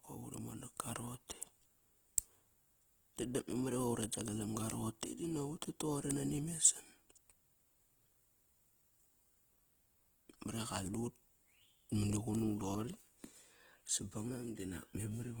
uri monak ka roqote. Dop memar iva uret sagalam ga roqote. Dop memar iva uret sagalam ga roqote dinak utet toqori nani mesan. Mara qalut mani qunung doqori, sabangang dinak memar iva